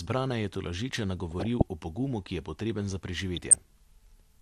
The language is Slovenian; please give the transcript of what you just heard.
Zbrane je tolažeče nagovoril o pogumu, ki je potreben za preživetje.